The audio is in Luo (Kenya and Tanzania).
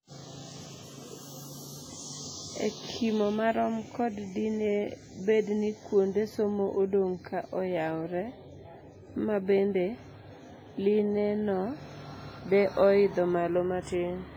Ekimo marom kod dine bedni kuonde somo odong' ka oyawre, ma bende line no de oidho malo matin.